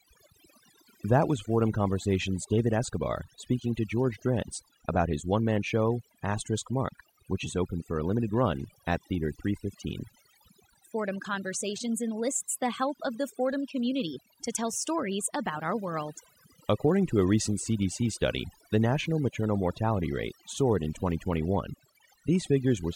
That was Fordham Conversations' David Escobar speaking to George Drance about his one man show, Asterisk Mark, which is open for a limited run at Theater 315. Fordham Conversations enlists the help of the Fordham community to tell stories about our world. According to a recent CDC study, the national maternal mortality rate soared in 2021. These figures were